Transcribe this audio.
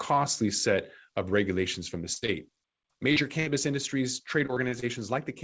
costly set of regulations from the state. Major cannabis industries, trade organizations like the